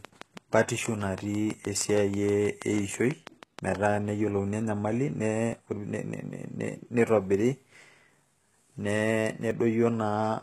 batisho natii esiai eishoi metaa neyiolouni enyamali nee nitobiri nee nedoyio naa